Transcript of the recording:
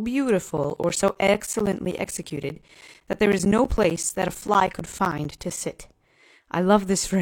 beautiful or so excellently executed that there is no place that a fly could find to sit. I love this